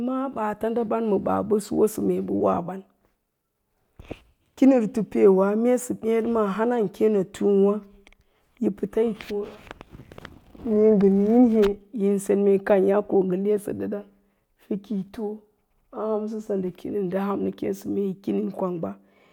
ma'á ɓaa tandaɓan ma baa wosə me mbə waa ban. Kinirto peewa mee sə béɗma hana nɗə kéeno túúwá, yi pəta toora, me ngə níín hé, yin sen kééyá me ngə lesə ɗa̱dan pə kəi too a hamsəsə ndə ham nə kéesə me yi kini kwanbba,